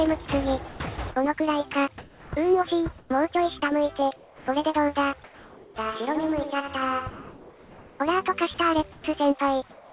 向きすぎ。このくらいか。うん、惜しい。もうちょい下向いて。これでどうだ。だ、白目向いちゃったホラーと化したアレックス先輩。